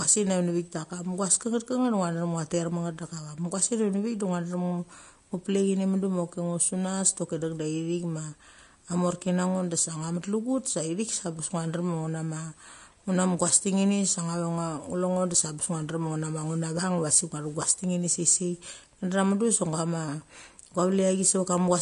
ina vini vik. Daka mugas keng uget keng nget de ngua drem ngua ter meng nget da mugas ina vini vik de ngua drem ngu plek thini mudu choki ngu sunas doki deng da thaik ma, amorki na ngo da sa ngua met lugut sa thaik sa abes ngua drem nguna ma mugas tenini sa nguawe ngua chule ugo sa ngua ve chulo ngo da bes ngua drem una una vang vasik ngua thugas tingni sei sei. Ngua dra mudu sok ngua ma gua velecha chi sevek kama mugas